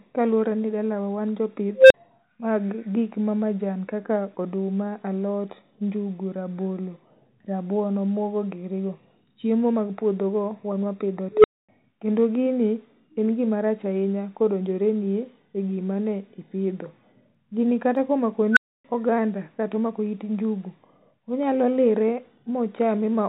kaluwore ni dalawa wan jopith mag kik ma majan kaka oduma, alot ,njugu ,rabolo, rabuon omuogo giri go, chiemo mag puodho go wan wapidho ,kendo gini en gima rach ahinya kodonjore ni e gimane ipidhi, gini kata ka omako oganda kata omako it njugu, onyalo lire mchame ma